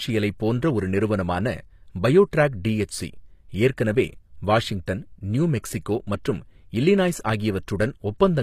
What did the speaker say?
ஃபைனான்சியல்லைப் போன்ற ஒரு நிறுவனமான பயோ ட்ராக் டிஹெச்சி, ஏற்கனவே வாஷிங்டன், நியூ மெக்ஸிகோ மற்றும் இல்லினாய்ஸ் ஆகியவற்றுடன் ஒப்பந்தங்களைக்